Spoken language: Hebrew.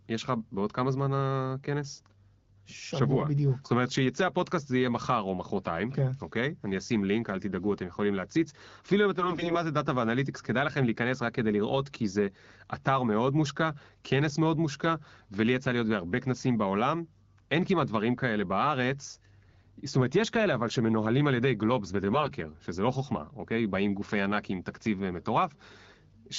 יש לך בעוד כמה זמן הכנס? שבוע, שבוע. בדיוק. זאת אומרת שיצא הפודקאסט זה יהיה מחר או מחרתיים, כן. אוקיי? אני אשים לינק, אל תדאגו, אתם יכולים להציץ. אפילו אם אתם לא מבינים מה זה דאטה ואנליטיקס, כדאי לכם להיכנס רק כדי לראות, כי זה אתר מאוד מושקע, כנס מאוד מושקע, ולי יצא להיות בהרבה כנסים בעולם. אין כמעט דברים כאלה בארץ. זאת אומרת, יש כאלה אבל שמנוהלים על ידי גלובס ודה מרקר, שזה לא חוכמה, אוקיי? באים גופי ענק עם תקציב מטורף.